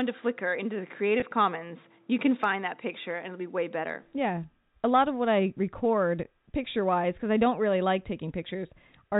onto Flickr into the Creative Commons, you can find that picture and it'll be way better. Yeah. A lot of what I record picture wise, because I don't really like taking pictures, are